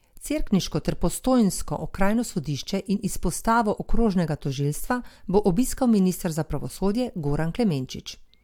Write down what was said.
Cerkniško ter postojnsko okrajno sodišče in izpostavo okrožnega tožilstva bo obiskal minister za pravosodje Goran Klemenčič.